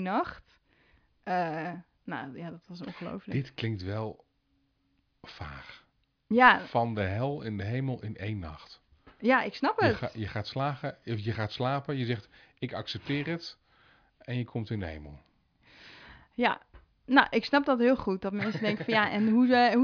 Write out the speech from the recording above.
nacht. Eh, nou ja, dat was ongelooflijk. Dit klinkt wel vaag. Ja. Van de hel in de hemel in één nacht. Ja, ik snap het. Je, gaat, slagen, je gaat slapen, je zegt ik accepteer het en je komt in de hemel. Ja, nou, ik snap dat heel goed. Dat mensen denken van ja, en hoezo,